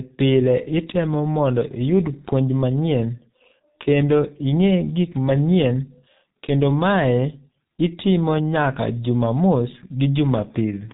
pile itemo mondo iyud puonj manyien kendo ing'e gik manyien kendo mae itimo nyaka jumamuos gi jumapil.